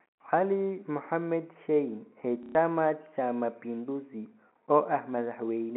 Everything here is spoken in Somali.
Ali Mohammed Shein ee Chama Cha Mapinduzi (CCM) oo ah madaxweyne.